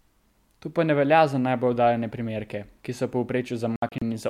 To pa ne velja za najbolj oddaljene primerke, ki so v povprečju zamaknjeni za